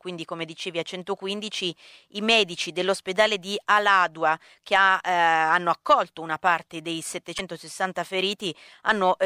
quindi, come dicevi, a 115. I medici dell'ospedale di Al-Adwa, che ha, eh, hanno accolto una parte dei 760 feriti, hanno eh,